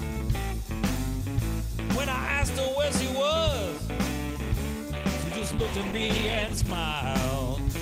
When I asked her where she was, she just looked at me and smiled.